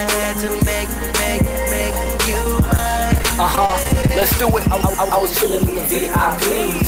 do it. I, I, I was chillin' in the VIP.